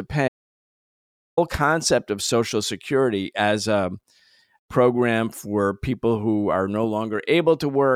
pay, whole concept of Social Security as a program for people who are no longer able to work,